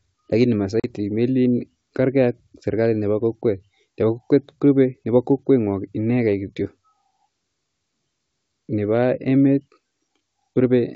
lakini masaiti melin karke ak serikalit nepo kokwet, nepo kokwet korupe nepo kokwet ngwong ineke, nepa emet korupe